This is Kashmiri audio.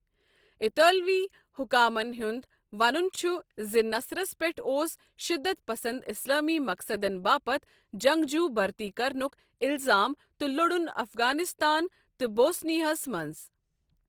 اطالوی حکامَن ہُنٛد ونُن چھُ زِ نصرَس پٮ۪ٹھ اوس شٔدت پسنٛد اسلٲمی مقصدَن باپتھ جنٛگجوٗ بٔرتی کرنُک الزام تہٕ لوٚڑُن افغانستان تہٕ بوسنیاہَس منٛز۔